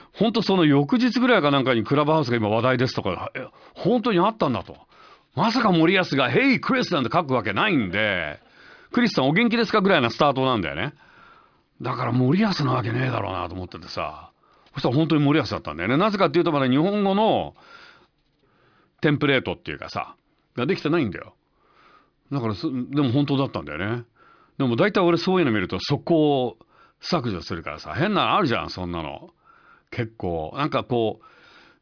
本当その翌日ぐらいかなんかにクラブハウスが今話題ですとか本当にあったんだとまさか森保が「ヘイクリス」なんて書くわけないんで「クリスさんお元気ですか?」ぐらいなスタートなんだよねだから森保なわけねえだろうなと思っててさそしたら本当に森保だったんだよねなぜかっていうとまだ日本語のテンプレートっていうかさができてないんだよだからでも本当だったんだよねでも大体俺そういうの見ると速攻削除するからさ変なのあるじゃんそんなの結構なんかこう